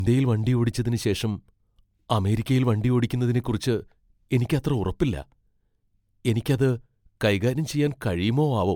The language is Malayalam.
ഇന്ത്യയിൽ വണ്ടിയോടിച്ചതിന് ശേഷം അമേരിക്കയിൽ വണ്ടിയോടിക്കുന്നതിനെക്കുറിച്ച് എനിക്ക് അത്ര ഉറപ്പില്ല. എനിക്ക് അത് കൈകാര്യം ചെയ്യാൻ കഴിയുമോ ആവോ.